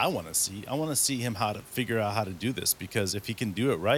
I want to see. I want to see him how to figure out how to do this because if he can do it right,